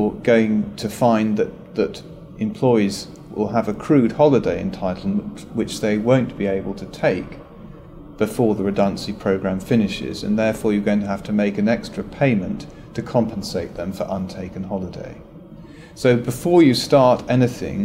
going to find that, that employees will have accrued holiday entitlement which they won't be able to take before the redundancy program finishes, and therefore you're going to have to make an extra payment to compensate them for untaken holiday. So before you start anything,